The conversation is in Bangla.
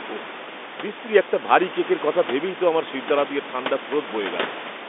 উফ্, বিশ্রী একটা ভারী কেকের কথা ভেবেই তো আমার শিরদাঁড়া দিয়ে ঠাণ্ডা স্রোত বয়ে গেল।